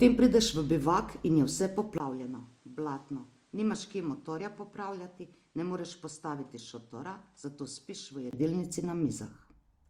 prideš v bivak in je vse poplavljeno, blatno, nimaš kje motorja popravljati, ne moreš postaviti šotora, zato spiš v jedilnici na mizah.